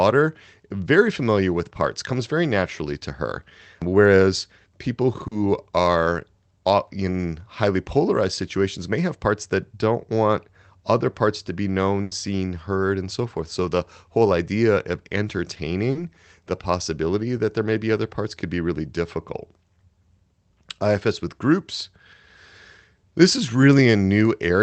daughter, very familiar with parts, comes very naturally to her. Whereas people who are uh, in highly polarized situations may have parts that don't want other parts to be known, seen, heard, and so forth. So the whole idea of entertaining the possibility that there may be other parts could be really difficult. IFS with groups this is really a new area.